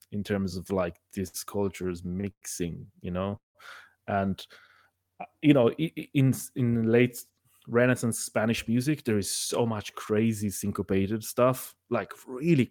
in terms of like these cultures mixing, you know, and uh, you know in in late Renaissance Spanish music, there is so much crazy syncopated stuff, like really